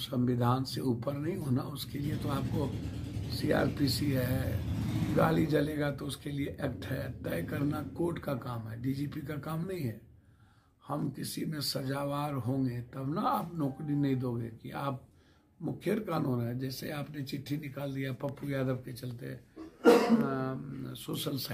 संविधान से ऊपर नहीं होना उसके लिए तो आपको सीआरपीसी है गाली जलेगा तो उसके लिए एक्ट है तय करना कोर्ट का काम है डीजीपी का काम नहीं है हम किसी में सजावार होंगे तब ना आप नौकरी नहीं दोगे कि आप मुख्य कानून है जैसे आपने चिट्ठी निकाल दिया पप्पू यादव के चलते आ, सोशल